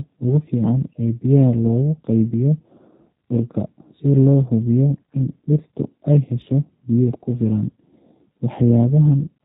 ugu fiican ee biyaha loogu qaybin karo dhulka si loo hubiyo in dhirta ay helaan biyo ku filan. Waxyaabaha